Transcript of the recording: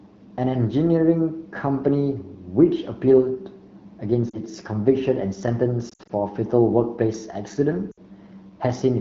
an engineering company which appealed against its conviction and sentence for fatal workplace accident has seen